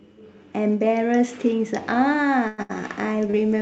embarrassing ah I remember